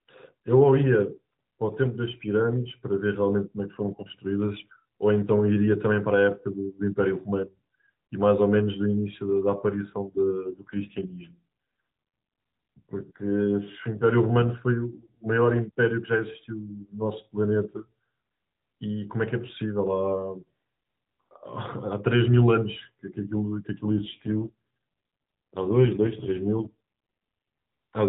eu ou ia para o tempo das pirâmides para ver realmente como é que foram construídas, ou então iria também para a época do, do Império Romano e mais ou menos do início da, da aparição da- do cristianismo. Porque se o Império Romano foi o maior império que já existiu no nosso planeta, E como é que é possível? Há, há 3 mil anos que, que aquilo, que aquilo existiu. Há dois dois 3 mil. Há